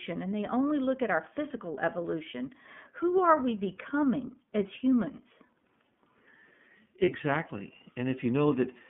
and they only look at our physical evolution? Who are we becoming as humans? Exactly. And if you know that